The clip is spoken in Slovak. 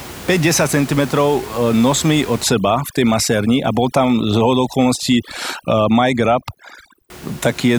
5-10 cm e, nosmi od seba v tej maserni a bol tam z okolností uh, Mike Rapp, taký